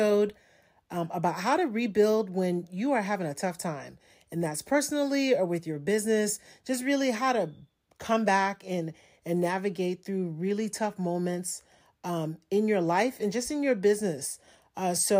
um, about how to rebuild when you are having a tough time, and that's personally or with your business. Just really how to come back and and navigate through really tough moments um, in your life and just in your business. Uh, so